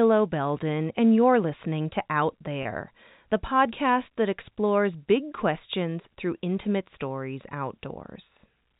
Willow Belden, and you're listening to Out There, the podcast that explores big questions through intimate stories outdoors.